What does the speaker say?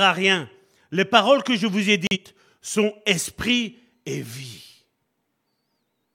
à rien. Les paroles que je vous ai dites sont esprit et vie.